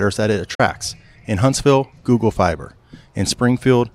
that it attracts. In Huntsville, Google Fiber. In Springfield,